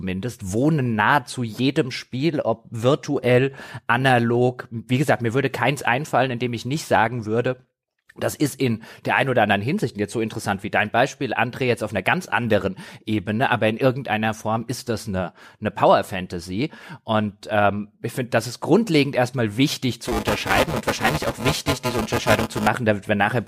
zumindest wohnen nahezu jedem Spiel, ob virtuell, analog. Wie gesagt, mir würde keins einfallen, in dem ich nicht sagen würde, das ist in der ein oder anderen Hinsicht jetzt so interessant wie dein Beispiel, André, jetzt auf einer ganz anderen Ebene, aber in irgendeiner Form ist das eine, eine Power Fantasy. Und ähm, ich finde, das ist grundlegend erstmal wichtig zu unterscheiden und wahrscheinlich auch wichtig, diese Unterscheidung zu machen, damit wir nachher